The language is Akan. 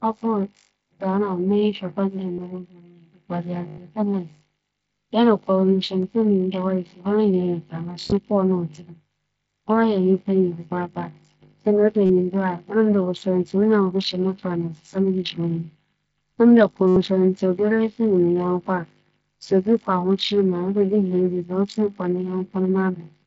Oguaa no. Dɛm da no nna minyim dɛ morokͻ m'akɛgye m'enyi naaso wͻkyerɛkyerɛ hɛn mbrɛ wosii yɛɛ hɛn nananom a woewuwu kͻr no, mo werɛ howee mma enyigye nna minyim dɛ morokͻ